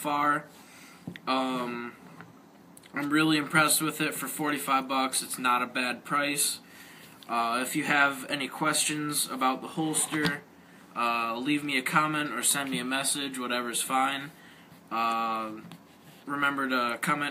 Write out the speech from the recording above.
far. Um, I'm really impressed with it for 45 bucks. It's not a bad price. Uh, if you have any questions about the holster, uh, leave me a comment or send me a message, whatever's fine. Uh, remember to comment,